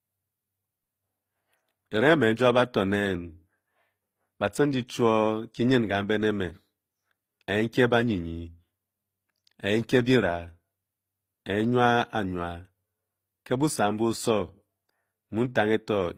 nkede me jub pator wen ba tan je choir ke yen cambe le meh me reh payen yen be ba